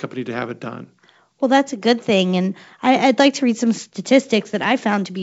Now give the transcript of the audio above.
company to have it done. Well, that's a good thing. And I, would like to read some statistics that I found to be